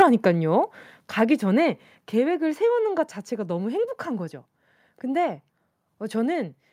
있더라니까요. 가기 전에 계획을 세우는 것 자체가 너무 행복한 거죠. 근데 어, 저는